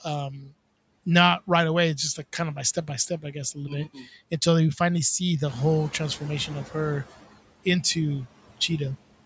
um not right away. It's just like kind of by step by step, I guess, a little bit until you finally see the whole transformation of her into Cheetah.